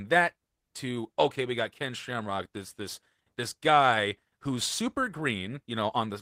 that to okay, we got Ken Shamrock, this this this guy who's super green, you know, on the